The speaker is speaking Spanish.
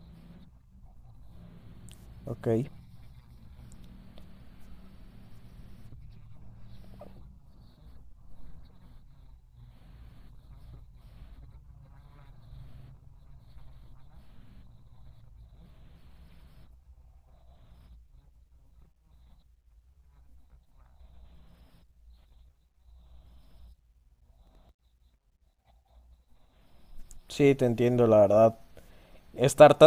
Ok. Sí, te entiendo, la verdad. Estar tan